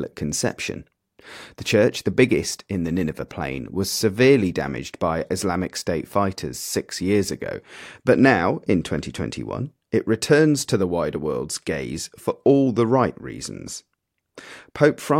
Conception. The church, the biggest in the Nineveh plain, was severely damaged by Islamic State fighters six years ago, but now, in 2021, it returns to the wider world's gaze for all the right reasons. Pope